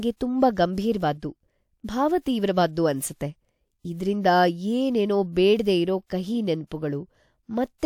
ತುಂಬಾ ಗಂಭೀರ್ವಾದ್ದು, ಭಾವತೀವ್ರವಾದ್ದು ಅನ್ಸತ್ತೆ.. ಇದ್ರಿಂದ ಏನೇನೋ ಬೇಡ್ದೇ ಇರೋ ಕಹಿ ನೆನ್ಪುಗಳು ಮತ್ತೆ